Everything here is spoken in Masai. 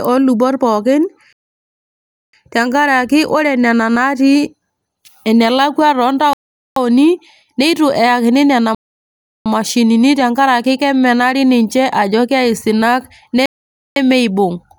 olubot pookin, tenkaraki ore nena natii enelakwa tontaoni, nitu eyakini nena mashinini tenkaraki kemenari ninche ajo keaisinak nemeibung'.